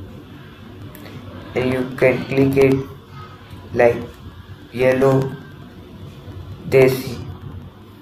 you can click it like yellow desi